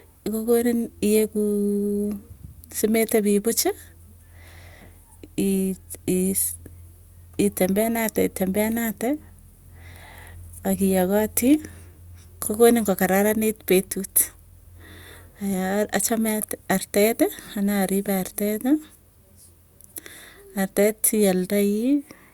Kokonin ieguu simetepi puuchi itembeanate, itembeanate akiyakati kokonin kokararanit petut. Aya achame artet anee aripe artet, artet ialdai